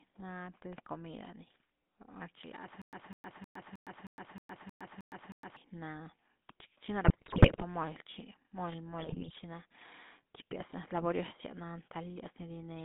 na th comida ni rchigala, ná, xina rackche pa moly chi moly-moly gi xina, tipias nani laboriosias na stalias ni rineen